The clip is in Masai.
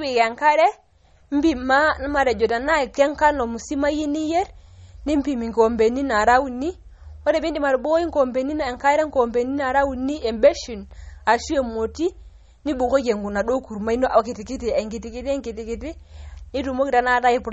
tipika enkare, impima matejo tenaa ke nkano musima iyieu niyier nimpim inkikompeni naara uni. Ore pee idip atubukoki nkikompeni enkare, nkikompeni naara uni e beshen arashu e moti nibukoki enaduo kurma ino enkiti kiti enkiti kiti, kiti kiti. Nitumoki tena kata aipurja